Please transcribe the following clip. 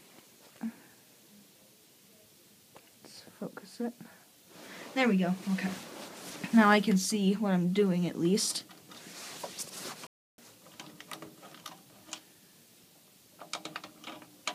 Let's focus it. There we go, okay. Now I can see what I'm doing at least.